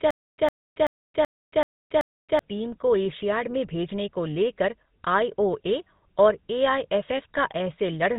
Team को Asiad में भेजने को लेकर आई. ओ. ए. और ए. आई. एफ. एफ. का ऐसे लड़ाना